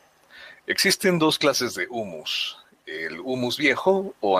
Existen dos clases de humus, el humus viejo o